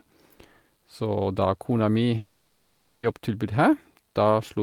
Så da kona mi jobbtilbud her, da slo